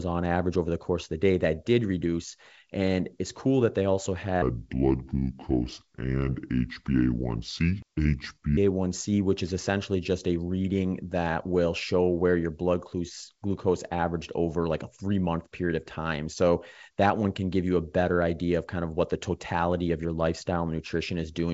on average over the course of the day, that did reduce. And it's cool that they also had blood glucose and HbA1c. HbA1c, which is essentially just a reading that will show where your blood glucose averaged over like a three month period of time. So, that one can give you a better idea of kind of what the totality of your lifestyle and nutrition is doing